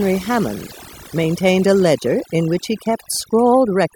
Hammond maintained a ledger in which he kept scrawled records